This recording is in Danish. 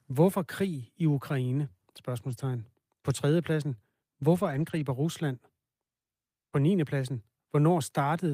hvorfor krig i Ukraine? Spørgsmålstegn. På tredjepladsen, hvorfor angriber Rusland? På niendepladsen, pladsen, hvornår startede